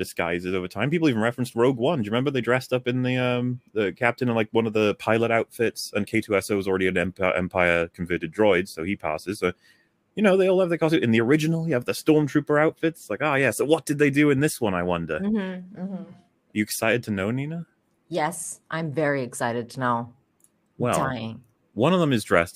disguises over time. People even referenced Rogue One. Do you remember they dressed up in the um the captain in like one of the pilot outfits? And K2SO was already an Empire, converted droid, so he passes. So you know, they all have their costume. In the original, you have the stormtrooper outfits. Like, oh yeah, so what did they do in this one? I wonder. Mm-hmm, mm-hmm. You excited to know, Nina? Yes, I'm very excited to know. Well, Dying. one of them is dressed